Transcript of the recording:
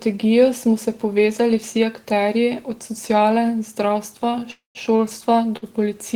strategijo smo se povezali vsi akterji, od sociale, zdravstva, šolstva do policije,